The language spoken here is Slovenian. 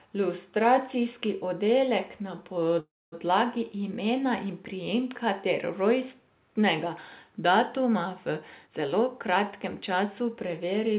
Lustracijski oddelek na podlagi imena in priimka ter rojstnega datuma v zelo kratkem času preveri